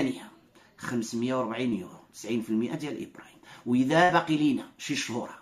الثانيه 540 يورو 90% ديال الابراهيم واذا باقي لينا شي شهور